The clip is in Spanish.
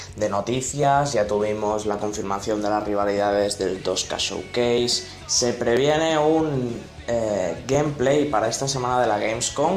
de noticias, ya tuvimos la confirmación de las rivalidades del 2K Showcase, se previene un eh, gameplay para esta semana de la Gamescom,